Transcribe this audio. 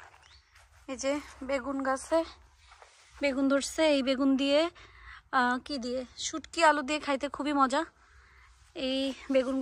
এই যে বেগুন গাছে বেগুন ধরছে এই বেগুন দিয়ে কি দিয়ে শুটকি আলু দিয়ে খাইতে খুবই মজা এই বেগুনগুলো